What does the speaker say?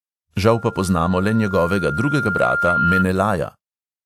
Žal pa poznamo le njegovega drugega brata menelaja.